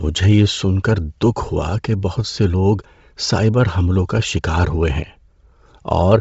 مجھے یہ سن کر دکھ ہوا کہ بہت سے لوگ سائبر حملوں کا شکار ہوئے ہیں اور